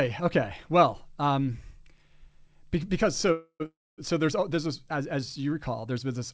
Okay. Well, um, be- because so so there's there's this, as as you recall there's been this